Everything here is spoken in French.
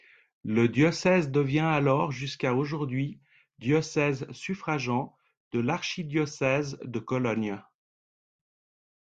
Le diocèse devient alors et jusqu'à aujourd'hui diocèse suffragants de l'archidiocèse de Cologne.